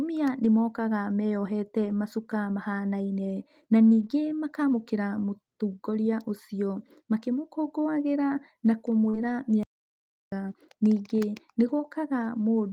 atumia nĩmokaga meyohete macuka mahanaine, na ningĩ makamũkĩra mũtongoria ũcio, makĩmũkũngũagĩra na kũmwĩra mĩario Ningĩ, nĩgũkaga mũndũ